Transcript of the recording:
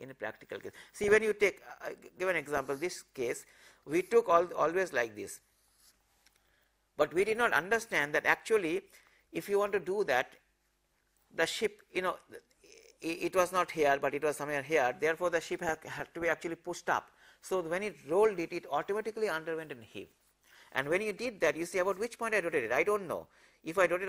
in a practical case. See, when you take, uh, give an example, this case, we took all, always like this. But we did not understand that actually, if you want to do that, the ship, you know, it was not here, but it was somewhere here. Therefore, the ship had to be actually pushed up. So when it rolled it, it automatically underwent an heave. And when you did that, you see about which point I rotated. I don't know. If I rotated